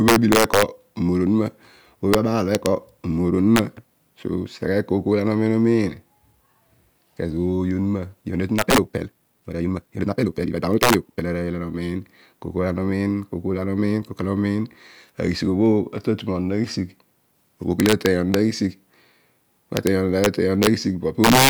obho abilo umor onuma ooy obho abaal o umor onuma so seghe kooy kooy lana omiin kezobho arooy onuma olo ana tatue apel o pu pel. Iban ibha ana uteiy o aghisigh obho kooy kooy ateiy akere aghibigh but oomedi